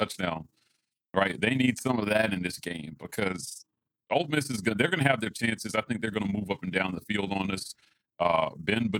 touchdown. Right, they need some of that in this game because Ole Miss is good. They're going to have their chances. I think they're going to move up and down the field on us. Uh, bend but